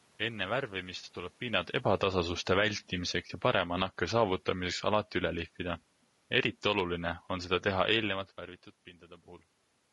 Enne värvimist tuleb pinnad ebatasasuste vältimiseks ja parema nakke saavutamiseks alati üle lihvida, eriti oluline on seda teha eelnevalt värvitud pindade puhul.